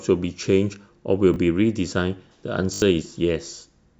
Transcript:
will be changed or will be redesigned the answer is yes